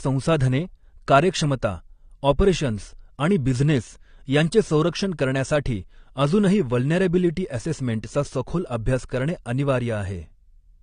संसाधने कार्यक्षमता ऑपरेशन्स आणि बिझनेस यांचे संरक्षण करण्यासाठी अजूनही व्हल्नरॅबिलिटी असेसमेंट चा सखोल अभ्यास करणे अनिवार्य आहे.